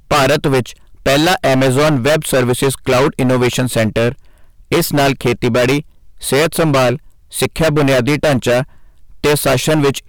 ਭਾਰਤ ਵਿੱਚ ਪਹਿਲਾ Amazon web services cloud innovation centre ਇਸ ਨਾਲ ਖੇਤੀਬਾੜੀ, ਸਿਹਤ ਸੰਭਾਲ਼, ਸਿੱਖਿਆ ਬੁਨਿਆਦੀ ਢਾਂਚਾ ਤੇ ਸ਼ਾਸਨ ਵਿੱਚ